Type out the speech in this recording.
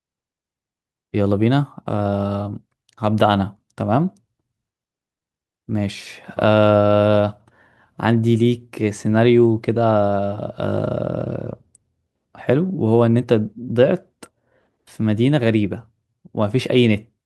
يلا بينا آه، هبدأ انا تمام؟ ماشي آه عندي ليك سيناريو كده آه حلو وهو ان انت ضعت في مدينة غريبة ومفيش اي نت